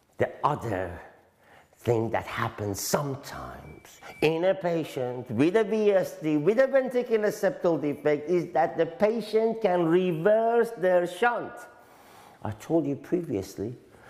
The other thing that happens sometimes in a patient with a VSD, with a ventricular septal defect, is that the patient can reverse their shunt. I told you previously